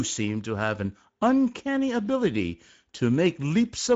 seem to have an uncanny ability to make leaps of